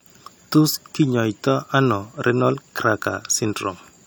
Tos' kiny'aayto ano renal nutcracker syndrome?